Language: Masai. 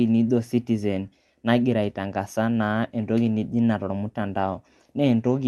nijo Citizen nagira aitangasa naa entoki naijo ina tolmutandao, naa entoki